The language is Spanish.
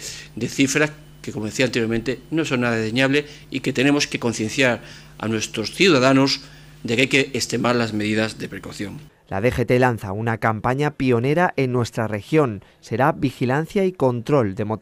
cifras que, como decía anteriormente, no son nada deñables y que tenemos que concienciar a nuestros ciudadanos de que hay que las medidas de precaución. La DGT lanza una campaña pionera en nuestra región. Será vigilancia y control de